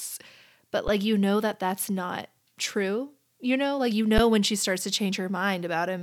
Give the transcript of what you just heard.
but like you know that that's not true. You know, like you know when she starts to change her mind about him.